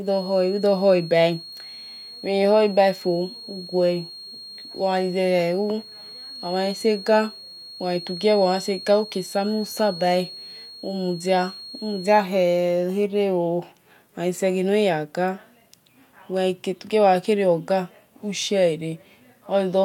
udo hole bore ughai hoe bae fo ugue oghai zelu wel ghai tugie omhan ghi se gar ukie same usa bae umu dia khee ghe khere aghai seghe nor ijan ghi yar gar wel gha kie tugielu wel gha kere oga ushiele re